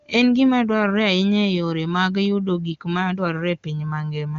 En gima duong' ahinya e yore mag yudo gik madwarore e piny mangima.